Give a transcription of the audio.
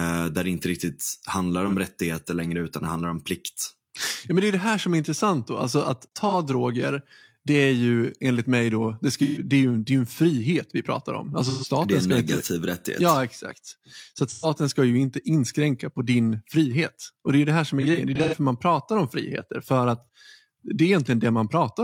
Eh, där det inte riktigt handlar om rättigheter längre utan det handlar om plikt. Ja, men det är det här som är intressant. Då. Alltså att ta droger, det är ju enligt mig då, det, ska det är ju det är en frihet vi pratar om. Alltså staten det är en negativ inte, rättighet. Ja, exakt. Så att staten ska ju inte inskränka på din frihet. Och Det är det här som är grejen. Det är därför man pratar om friheter. För att det är egentligen det man pratar